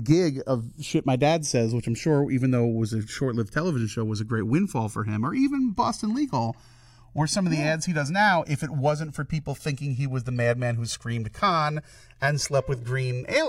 gig of shit. My dad says, which I'm sure, even though it was a short-lived television show, was a great windfall for him, or even Boston Legal or some of the yeah. ads he does now if it wasn't for people thinking he was the madman who screamed Khan and slept mm. with green